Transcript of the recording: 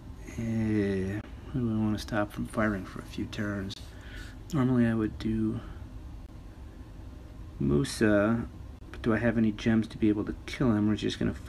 Eh, we want to stop from firing for a few turns. Normally I would do Musa, but do I have any gems to be able to kill him? We're just going to